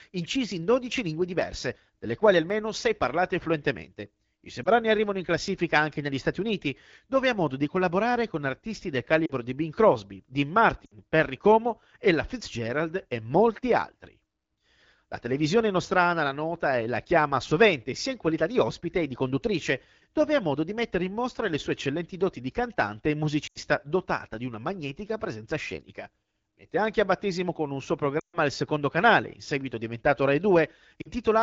incisi in 12 lingue diverse, delle quali almeno 6 parlate fluentemente. I suoi brani arrivano in classifica anche negli Stati Uniti, dove ha modo di collaborare con artisti del calibro di Bing Crosby, Dean Martin, Perry Como, Ella Fitzgerald e molti altri. La televisione nostrana la nota e eh, la chiama sovente, sia in qualità di ospite e di conduttrice, dove ha modo di mettere in mostra le sue eccellenti doti di cantante e musicista, dotata di una magnetica presenza scenica. Mette anche a battesimo con un suo programma al secondo canale, in seguito diventato Rai 2, intitolato